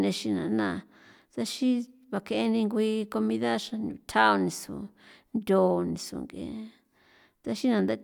nixi na taxi bak'eni ngui comida xan ntja nisu ntho nisu ng'e taxina ndathe